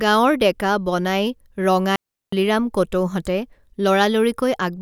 গাঁওৰ ডেকা বনাই ৰঙাই হলিৰাম কটৌহঁতে লৰালৰিকৈ